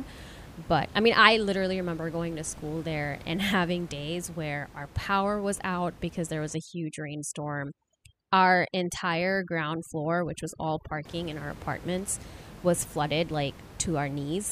But I mean, I literally remember going to school there and having days where our power was out because there was a huge rainstorm. Our entire ground floor, which was all parking in our apartments, was flooded like to our knees.